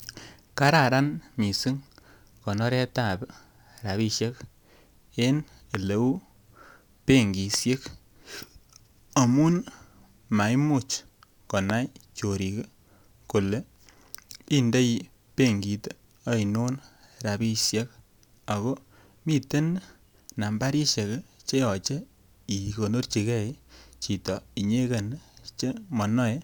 Kararan missing' konoret ap rapishek en ole u penkishek amun maimuch konai chorik kole indei penkit ainon rapishek ako miten nambarishek che yachen ikonorchigei chito inyegen che manae